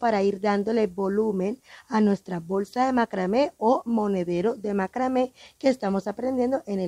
para ir dándole volumen a nuestra bolsa de macramé o monedero de macramé que estamos aprendiendo en el